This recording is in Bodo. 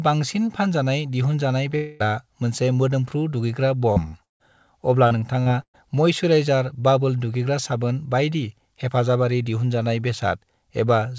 बांसिन फानजानाय दिहुनजानाय बेसादा मोनसे मोदोमफ्रु दुगैग्रा बम, अब्ला नोंथाङा मयस्याराइजार बाबोल दुगैग्रा साबोन बायदि हेफाजाबारि दिहुनजानाय बेसाद एबा